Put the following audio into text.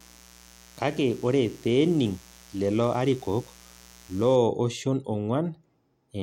Kake ore peening' lelo arikok loo oshon ong'uan